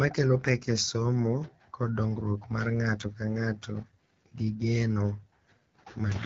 ma kelo pek e somo, kod dongruok mar ng’ato ka ng’ato gi geno